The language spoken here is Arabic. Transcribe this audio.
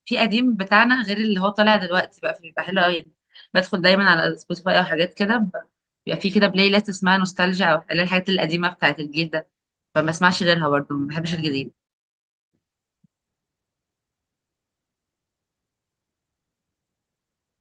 في قديم بتاعنا غير اللي هو طالع دلوقتي بقى فبيبقى حلو أوي يعني بدخل دايما على سبوتيفاي أو حاجات كده ب- بيبقى في كده بلاي ليست اسمها نوستالجيا أو اللي هي الحاجات القديمة بتاعت الجيل ده فما اسمعش غيرها برضو ما بحبش الجديد